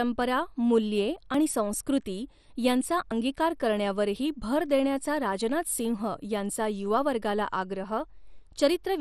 परंपरा, मूल्ये आणि संस्कृती यांचा अंगिकार करण्यावरही भर देण्याचा राजनाथ सिंह यांचा युवा वर्गाला आग्रह, चरित्र